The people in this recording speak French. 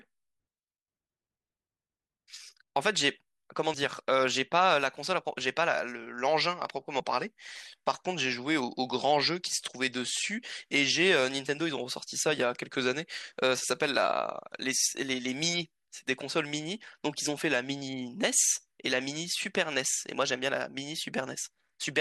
En fait, j'ai, comment dire, euh, j'ai pas la console, à pro- j'ai pas la- le- l'engin à proprement parler. Par contre, j'ai joué au, au grand jeu qui se trouvait dessus et j'ai euh, Nintendo, ils ont ressorti ça il y a quelques années. Euh, ça s'appelle la, les, les, les mini. C'est des consoles mini. Donc, ils ont fait la mini NES et la mini Super NES. Et moi, j'aime bien la mini Super NES. Super